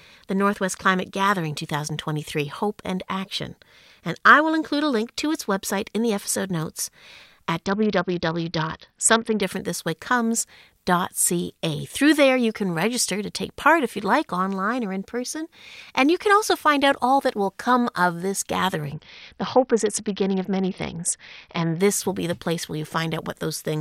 the Northwest Climate Gathering 2023 Hope and Action. And I will include a link to its website in the episode notes at www.somethingdifferentthiswaycomes.ca. Through there, you can register to take part if you'd like, online or in person. And you can also find out all that will come of this gathering. The hope is it's the beginning of many things, and this will be the place where you find out what those things